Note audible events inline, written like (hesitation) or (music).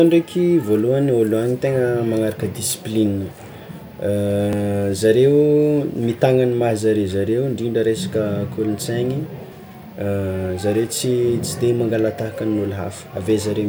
ndraiky voalohany olo agny tegna magnaraka disiplina, (hesitation) zareo mitagna ny maha zare zareo ndrindra resaka kolontsainy, (hesitation) zareo tsy tsy de mangala tahake nen'olo hafa, aveo zareo